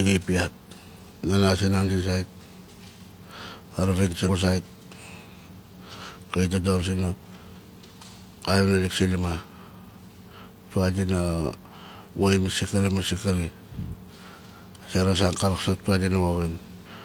gai piat nana zinandi zait, a ravin surugu zait kai dodor zimam a kana naalik sinima tua dina woxin masing kari masing kari a zera zan ka raksaat tua dina woxin